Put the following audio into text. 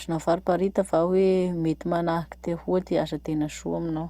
Azonao fariparita va hoe mety manahaky ty ahoa ty asa tena soa aminao?